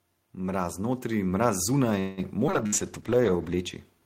Mraz notri, mraz zunaj, morala bi se topleje obleči.